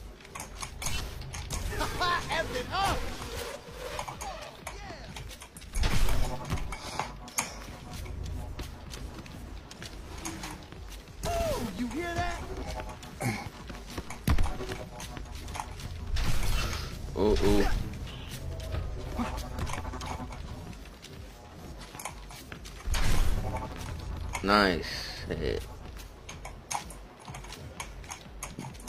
Oh, oh. Nice.